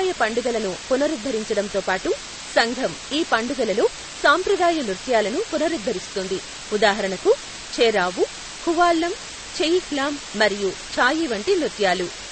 పండుగలను పునరుద్ధరించడంతో పాటు, సంఘం ఈ పండుగలలో సాంప్రదాయ నృత్యాలను పునరుద్ధరిస్తుంది, ఉదాహరణకు, చ్ఛేరావు, ఖువాల్లం, ఛెయిహ్లాం మరియు చ్ఛాయీ వంటి నృత్యాలు.